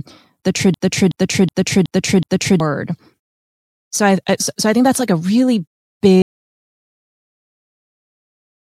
the traditional word? So I, so I think that's like a really big listeners